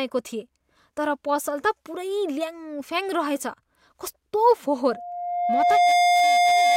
गएको थिएँ। तर पसल त पुरै ल्याङ्फ्याङ रेहछ। कस्तो फोहोर! म त एकछिन पनि